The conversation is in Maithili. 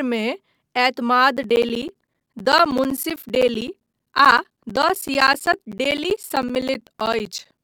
एतमाद डेली, द मुन्सिफ डेली, आ द सियासत डेली सम्मिलित अछि।